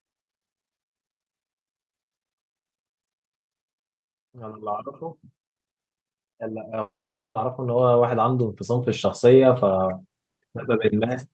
أنا اللي أعرفه لا أعرفه إن هو واحد عنده انفصام في الشخصية ف سبب ما